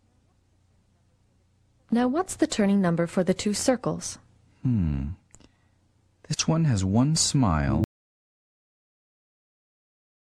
Now what's the turning number for the two circles? Hmm. This one has one smile number